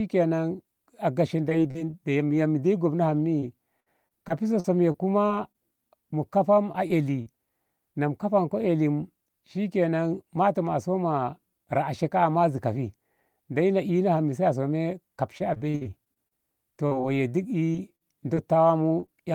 shikenan a gesha ndeyi na mokno ham kahi so som mu kaha yan mu eli na mu kahon ko eli, ashikenan mato ma a soma rashe ka. a mu ka kahi ndeyi na ino ham ye a soma kahi beini toh waiye dottawanmu